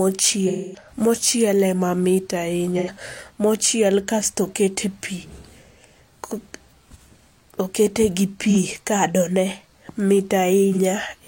mochiel, mochiel ema mit ahinya, mochiel kasto oket e pi okete gi pi, kadone mit ahinya,